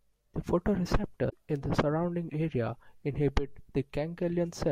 The photoreceptors in the surrounding area "inhibit" the ganglion